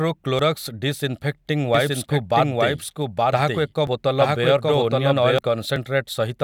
Clorox disinfecting wipes କୁ ବାଦ ଦେଇ ତାହାକୁ ଏକ ବୋତଲ ବେୟର୍ଡ଼ୋ ଓନିଅନ୍ ଅଏଲ୍ କନ୍‌ସେନ୍‌ଟ୍ରେଟ୍‌ ସହିତ